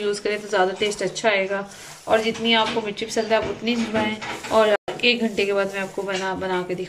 use करें तो ज़्यादा टेस्ट अच्छा आएगा और जितनी आपको मिर्ची पसंद है आप उतनी बनाएँ और एक घंटे के बाद मैं आपको बना बना के